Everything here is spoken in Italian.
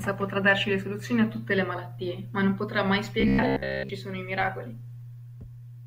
potrà darci le soluzioni a tutte le malattie ma non potrà mai spiegare perché ci sono i miracoli.